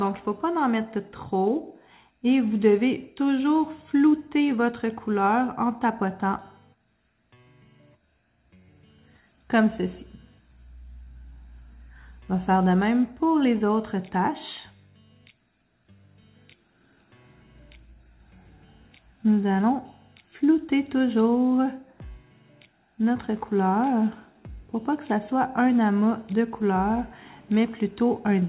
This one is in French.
donc il faut pas en mettre trop et vous devez toujours flouter votre couleur en tapotant comme ceci. On va faire de même pour les autres tâches. Nous allons flouter toujours notre couleur pour pas que ça soit un amas de couleurs, mais plutôt un